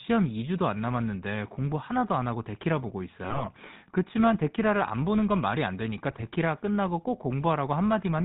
시험 2주도 안 남았는데 공부 하나도 안 하고 데키라 보고 있어요. 그치만 데키라를 안 보는 건 말이 안 되니까 데키라 끝나고 꼭 공부하라고 한마디만